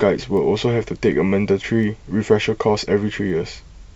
Guides will also have to take A mandatory refresher course every three years